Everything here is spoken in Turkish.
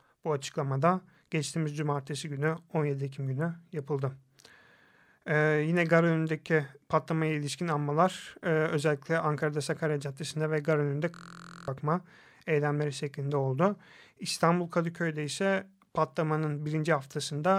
Bu açıklamada geçtiğimiz cumartesi günü 17 Ekim günü yapıldı. Ee, yine gar önündeki patlamaya ilişkin anmalar e, özellikle Ankara'da Sakarya Caddesi'nde ve gar önünde bırakma eylemleri şeklinde oldu. İstanbul Kadıköy'de ise patlamanın birinci haftasında